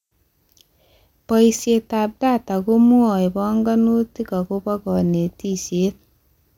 Boishetab data komwoy banganutik akobo konetishet